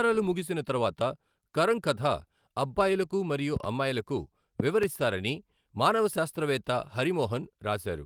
ముగిసిన తరువాత, కరం కథ అబ్బాయిలకు మరియు అమ్మాయిలకు వివరిస్తారని మానవశాస్త్రవేత్త హరి మోహన్ రాశారు.